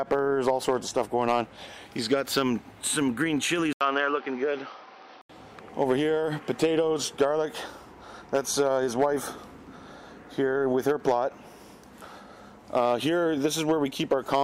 peppers, all sorts of stuff going on. He's got some, some green chilies on there looking good. Over here, potatoes, garlic. That's uh, his wife here with her plot. Uh, here, this is where we keep our